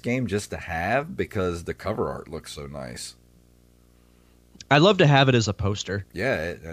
game just to have because the cover art looks so nice. I'd love to have it as a poster. Yeah, it